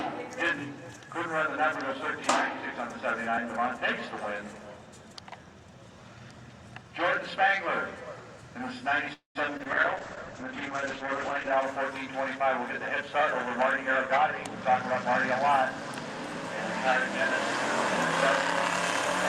didn't. Couldn't run the number, 1396 on the 79. Devon takes the win. Jordan Spangler in this 97 Camaro. the team led down to will get the head start over Marty Garigotti. we are talking about Marty a lot. And retired Dennis.